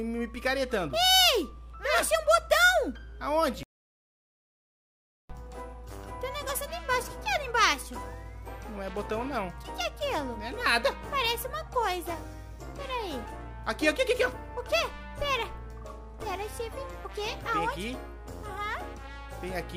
me picaretando. Ei, eu ah. achei um botão. Aonde? Tem um negócio ali embaixo. O que, que é ali embaixo? Não é botão, não. O que, que é aquilo? Não é nada. Parece uma coisa. Pera aí. Aqui, aqui, aqui, aqui. O quê? Pera. Pera, Steve. O quê? Aonde? Tem aqui. Aham. Tem aqui.